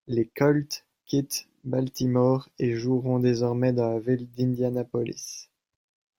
Les Colts quittent Baltimore et joueront désormais dans la ville d'Indianapolis.